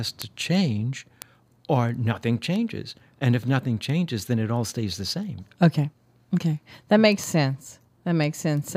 to change, or nothing changes. And if nothing changes, then it all stays the same. Okay. Okay. That makes sense. That makes sense. So